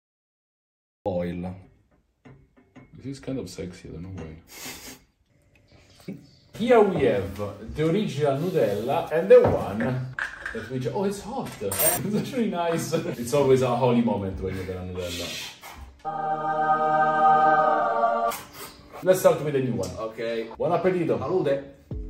boil. This is kind of sexy, I don't know why. Here we have the original Nutella and the one that we just... Oh, it's hot! It's actually nice. It's always a holy moment when you get a Nutella. Let's start with a new one. Okay. Buon appetito! Salute!